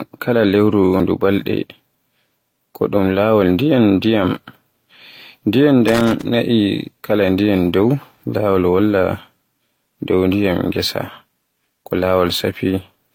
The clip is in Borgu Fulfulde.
kala lewru nduu balɗe, ko ɗuum laawol ndiyam ndiyan. Ndiyam nden na'i, kala ndiyam dow laawol walla dow ndiyam ngesa. Ko laawol safi,